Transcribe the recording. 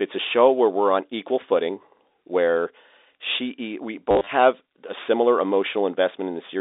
it's a show where we're on equal footing, where she we both have a similar emotional investment in the series,